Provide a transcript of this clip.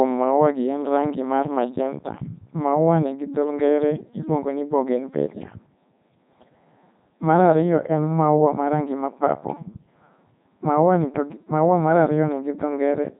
maua gi en rangi mar majenta. Mauani gi dho ngere iluongoni Bogen Velia. Mar ariyo en maua ma rangi ma purple. Maua mar ariyo gi dho ngere